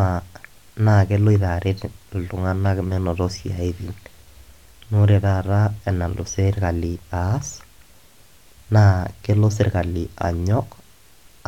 naa keloito aret iltunganak menoto siatin amu ore taata enalosirkali aas naa kelo sirkali anyok